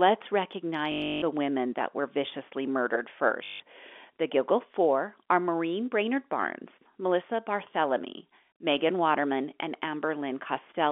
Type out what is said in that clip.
let's recognize the women that were viciously murdered first. The Gilgo Four are Maureen Brainard Barnes, Melissa Barthelemy, Megan Waterman and Amber Lynn Costello.